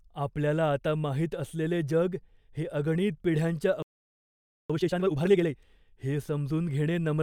आपल्याला आता माहित असलेले जग हे अगणित पिढ्यांच्या अवशेषांवर उभारले गेलेय हे समजून घेणे